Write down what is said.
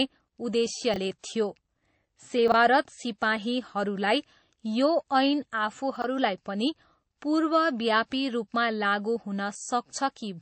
उद्देश्यले थियो, सेवारत सिपाहीहरूलाई यो ऐन आफूहरूलाई पनि पूर्वव्यापी रूपमा लागु हुन सक्छ कि